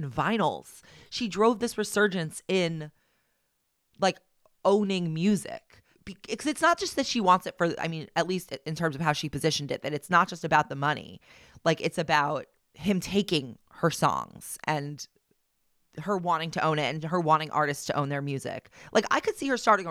in vinyls. She drove this resurgence in like owning music. Because it's not just that she wants it for, I mean, at least in terms of how she positioned it, that it's not just about the money. Like it's about him taking her songs and her wanting to own it and her wanting artists to own their music. Like I could see her starting a